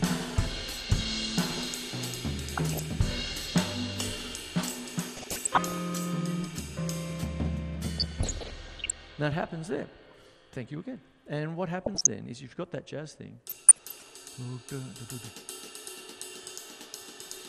that happens there. Thank you again. And what happens then is you've got that jazz thing.